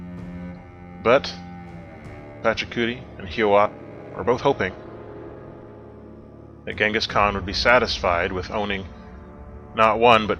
But Pachacuti and Hiawatha were both hoping that Genghis Khan would be satisfied with owning not one but